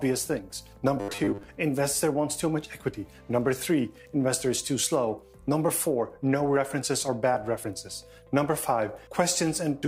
obvious things. Number two, investor wants too much equity. Number three, investor is too slow. Number four, no references or bad references. Number five, questions and due